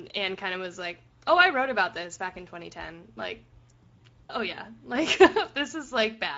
and kind of was like, oh, I wrote about this back in 2010. Like, oh yeah, like this is like bad.